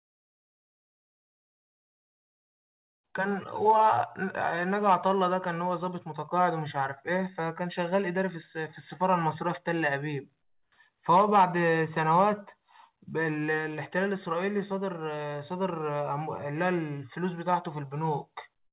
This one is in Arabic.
كان هو نجا عطله ده كان هو ضابط متقاعد ومش عارف ايه فكان شغال اداري في الس- في السفاره المصريه في تل ابيب فهو بعد سنوات بال- الاحتلال الاسرائيلي صدر صدر أم- اللي هي الفلوس بتاعته في البنوك